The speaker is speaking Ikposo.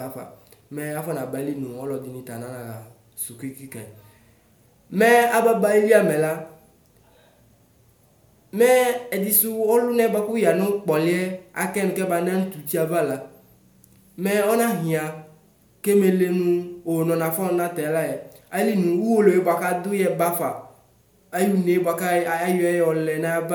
abafa, mɛ afɔnaba ayilinu ɔladini ta nanaxa suku kikɛ. Mɛ ababa ayi amɛla, mɛ ɛdisʋ ɔlunɛ buaku yanu kpɔlɩɛ akɛ nu kɛbana nututie avala, mɛ ɔnaxia kɛmele nu o nɔnafɔ natɛ layɛ ayilenu uwolowu buaka duyɛ bafa ayʋnɛ buaka ayɔayɔɛ yɔlɛ nayava